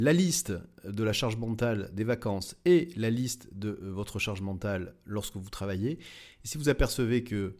la liste de la charge mentale des vacances et la liste de euh, votre charge mentale lorsque vous travaillez, et si vous apercevez que